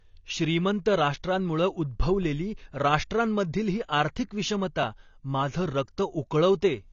श्रीमंत राष्ट्रांमुळं उद्भवलेली राष्ट्रांमधील ही आर्थिक विषमता माझं रक्त उकळवते.